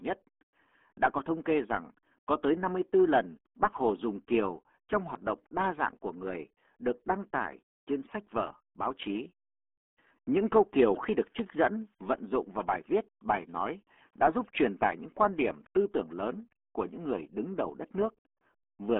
nhất. Đã có thông kê rằng có tới 54 lần Bác Hồ dùng kiều trong hoạt động đa dạng của người được đăng tải trên sách vở, báo chí. Những câu kiều khi được trích dẫn, vận dụng vào bài viết, bài nói đã giúp truyền tải những quan điểm tư tưởng lớn của những người đứng đầu đất nước, vừa